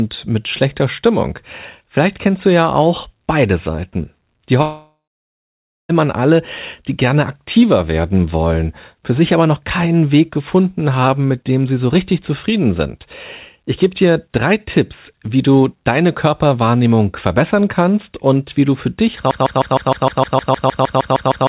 und mit schlechter Stimmung. Vielleicht kennst du ja auch beide Seiten. Die allem an alle, die gerne aktiver werden wollen, für sich aber noch keinen Weg gefunden haben, mit dem sie so richtig zufrieden sind. Ich gebe dir drei Tipps, wie du deine Körperwahrnehmung verbessern kannst und wie du für dich